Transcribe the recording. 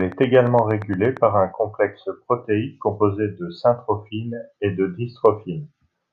est également régulée par un complexe protéique composé de syntrophines et de dystrophines.